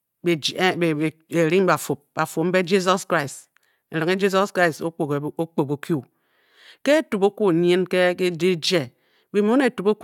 ring bafub, bafub mbe jisos Krist erenghe jisos Krist kpo bukyu Ke etugukwu nyin ke dijye, bi mu ne etugukwu